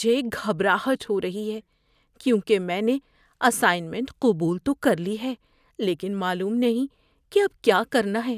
گھبراہٹ ہو رہی ہے کیونکہ میں نے اسائنمنٹ قبول تو کر لی ہے لیکن معلوم نہیں کہ اب کیا کرنا ہے۔